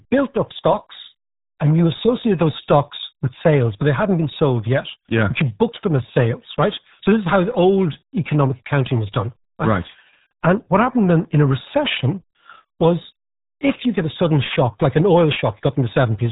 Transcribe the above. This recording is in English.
built up stocks and you associated those stocks with sales, but they hadn't been sold yet. Yeah. But you booked them as sales, right? So this is how the old economic accounting was done. Right. right. And what happened in, in, a recession was if you get a sudden shock, like an oil shock you got in the 70s,